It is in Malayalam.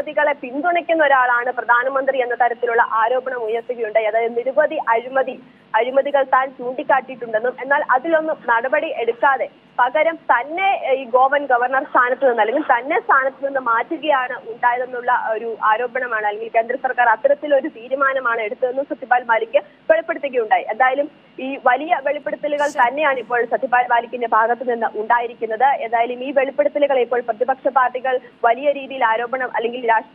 അഴിമതികളെ പിന്തുണയ്ക്കുന്ന ഒരാളാണ് പ്രധാനമന്ത്രി എന്ന തരത്തിലുള്ള ആരോപണം ഉയർത്തുകയുണ്ടായി അതായത് നിരവധി അഴിമതി അഴിമതികൾ താൻ ചൂണ്ടിക്കാട്ടിയിട്ടുണ്ടെന്നും എന്നാൽ അതിലൊന്നും നടപടി എടുക്കാതെ പകരം തന്നെ ഈ ഗോവൻ ഗവർണർ സ്ഥാനത്ത് നിന്ന് അല്ലെങ്കിൽ തന്നെ സ്ഥാനത്ത് നിന്ന് മാറ്റുകയാണ് ഉണ്ടായതെന്നുള്ള ഒരു ആരോപണമാണ് അല്ലെങ്കിൽ കേന്ദ്ര സർക്കാർ അത്തരത്തിലൊരു തീരുമാനമാണ് എടുത്തതെന്നും സത്യപാൽ മാലിക്ക് വെളിപ്പെടുത്തുകയുണ്ടായി എന്തായാലും ഈ വലിയ വെളിപ്പെടുത്തലുകൾ തന്നെയാണ് ഇപ്പോൾ സത്യപാൽ മാലിക്കിന്റെ ഭാഗത്ത് നിന്ന് ഉണ്ടായിരിക്കുന്നത് ഏതായാലും ഈ വെളിപ്പെടുത്തലുകൾ ഇപ്പോൾ പ്രതിപക്ഷ പാർട്ടികൾ വലിയ രീതിയിൽ ആരോപണം അല്ലെങ്കിൽ